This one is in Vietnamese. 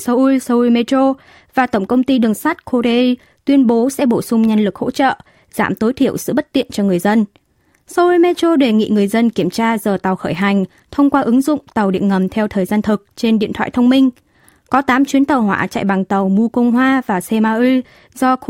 Seoul, Seoul Metro và Tổng công ty đường sắt Korea tuyên bố sẽ bổ sung nhân lực hỗ trợ, giảm tối thiểu sự bất tiện cho người dân – Seoul Metro đề nghị người dân kiểm tra giờ tàu khởi hành thông qua ứng dụng tàu điện ngầm theo thời gian thực trên điện thoại thông minh. Có 8 chuyến tàu hỏa chạy bằng tàu Mu Cung Hoa và Semaul do